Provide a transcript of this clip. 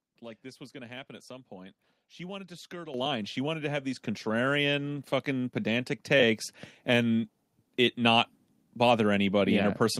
like this was going to happen at some point. She wanted to skirt a line. She wanted to have these contrarian fucking pedantic takes and it not bother anybody yeah. in her personal